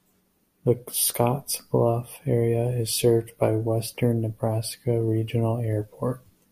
The Scottsbluff area is served by Western Nebraska Regional Airport.